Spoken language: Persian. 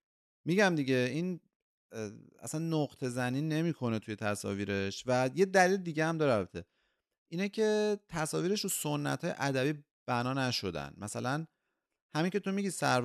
میگم دیگه این اصلا نقطه زنی نمیکنه توی تصاویرش و یه دلیل دیگه هم داره البته اینه که تصاویرش رو سنت های ادبی بنا نشدن مثلا همین که تو میگی سرو